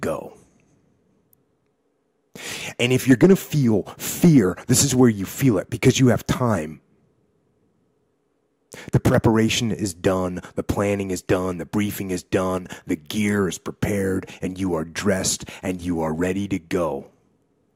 go. And if you're going to feel fear, this is where you feel it because you have time the preparation is done, the planning is done, the briefing is done, the gear is prepared, and you are dressed and you are ready to go.